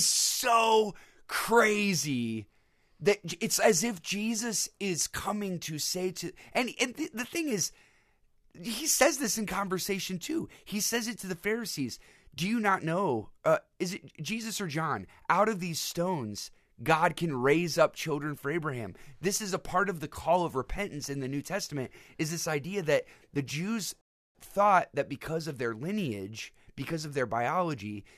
so crazy that it's as if Jesus is coming to say to and and the, the thing is he says this in conversation too. He says it to the Pharisees. Do you not know? Uh, is it Jesus or John? Out of these stones, God can raise up children for Abraham. This is a part of the call of repentance in the New Testament. Is this idea that the Jews thought that because of their lineage, because of their biology,